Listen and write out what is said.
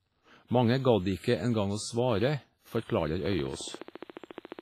Mange gadd ikke engang å svare, forklarer Øyaas.